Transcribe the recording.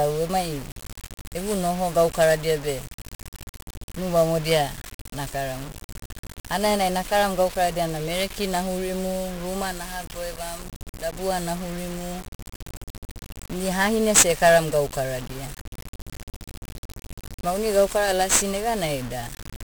idau emai, egu noho gaukaradia beh, unubamodia, nakaramu. Hanaianai nakaram gaukaradia na mereki nahurimu, ruma naha goevam, dabua nahurimu, ini hahine seh ekaram gaukaradia. Ma uni gaukara lasi neganai da,